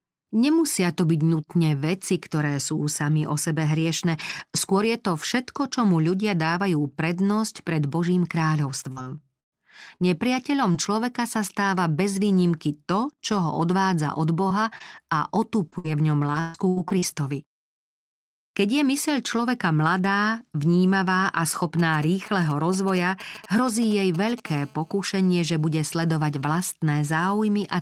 Nemusia to byť nutne veci, ktoré sú sami o sebe hriešne, skôr je to všetko, čo mu ľudia dávajú prednosť pred Božím kráľovstvom. Nepriateľom človeka sa stáva bez výnimky to, čo ho odvádza od Boha a otupuje v ňom lásku ku Kristovi. Keď je myseľ človeka mladá, vnímavá a schopná rýchleho rozvoja, hrozí jej veľké pokušenie, že bude sledovať vlastné záujmy a